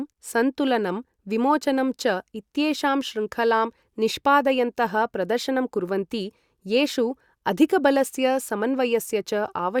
संतुलनम्, विमोचनं च इत्येषां शृङ्खलां निष्पादयन्तः प्रदर्शनं कुर्वन्ति येषु अधिकबलस्य समन्वयस्य च